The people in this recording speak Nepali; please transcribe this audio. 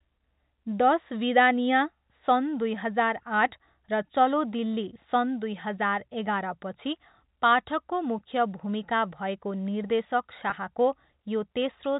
दसविदानिया, सन् दुई हजार आठ र चलो दिल्ली, सन् दुई हजार एघारपछि पाठकको मुख्य भूमिका भएको निर्देशक शाहको यो तेस्रो